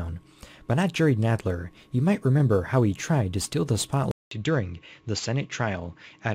down but not Jerry Nadler. You might remember how he tried to steal the spotlight during the Senate trial. Adam